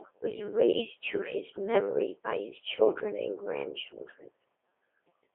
was raised to his Memory by his Children and Grandchildren.